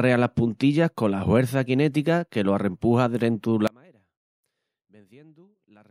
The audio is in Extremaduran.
las puntillas cola huerça quinética que lo arrempuxa drentu la